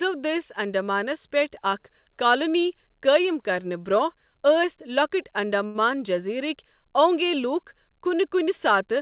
دٔسۍ انڈمانَس پٮ۪ٹھ اکھ کالونی قٲیِم کرنہٕ برٛونٛہہ ٲس لۄکٕٹۍ انڈمان جٔزیرٕک اونگے لوٗکھ کُنہِ کُنہِ ساتہٕ